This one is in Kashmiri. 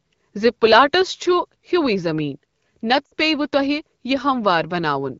زِ پلاٹَس چھُ ہیوٗوُے زمین، نَتہٕ پٮ۪یَو تۄہہِ یہِ ہموار بناوُن۔